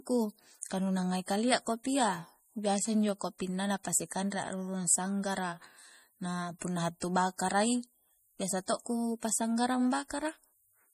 ku ka nu na ngai kalia kopia biasa injo kopinna na pasikanre a'rurung sanggara na punna hattu bakara i biasa to' ku pa'sanggarang bakara,